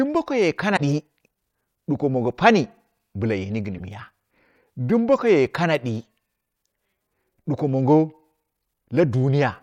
bokaye kanadi duko mongo pam bɨla yemi gɨn miya, dumbokaye kanadi duko mongo la duniya